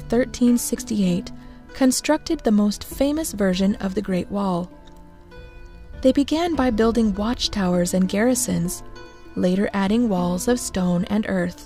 1368, constructed the most famous version of the Great Wall. They began by building watchtowers and garrisons, later adding walls of stone and earth.